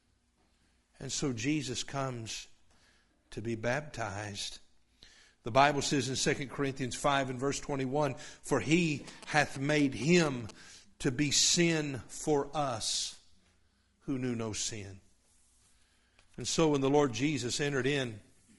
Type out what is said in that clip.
And so Jesus comes to be baptized. The Bible says in 2 Corinthians 5 and verse 21 For he hath made him to be sin for us who knew no sin, and so when the Lord Jesus entered in